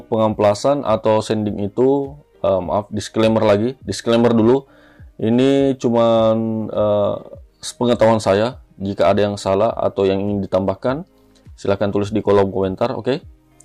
pengamplasan atau sanding itu uh, maaf disclaimer lagi, disclaimer dulu. Ini cuma uh, sepengetahuan saya. Jika ada yang salah atau yang ingin ditambahkan, silahkan tulis di kolom komentar, oke? Okay?